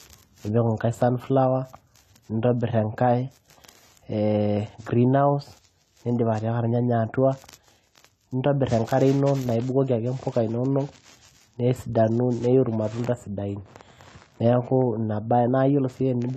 nipik enkay sunflower nintobirr enkay ee greenhouse nindip atipika irnyanya atua nintobirr enkare ino naa ibukoki ake impuka inonok nesidanu neiu irmatunda sidain neeku ina baye naa yiolo sii tenibukoki